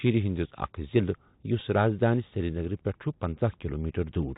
کشیٖرِ ہٕنٛدِ اَکھ ضِلہٕ یُس راز دانہِ سِرینگَرٕ پؠٹھ چھُ پَنژاہ کلومیٹر دور۔